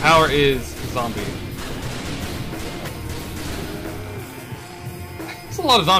Power is zombie. There's a lot of zombies